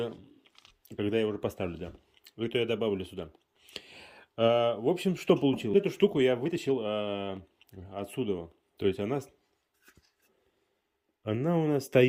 когда я уже поставлю, да. Это ну, я добавлю сюда. Э, в общем, что получилось? эту штуку я вытащил э, отсюда. То есть она она у нас